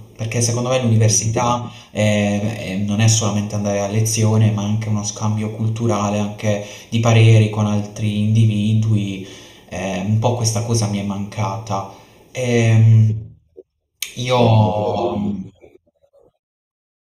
perché secondo me l'università eh, eh, non è solamente andare a lezione, ma anche uno scambio culturale, anche di pareri con altri individui. Eh, un po' questa cosa mi è mancata. Ehm, Certo, io... quello è vero.